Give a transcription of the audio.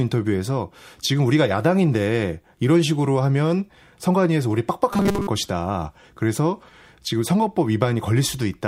인터뷰에서 지금 우리가 야당인데 이런 식으로 하면 선관위에서 우리 빡빡하게 볼 것이다. 그래서 지금 선거법 위반이 걸릴 수도 있다.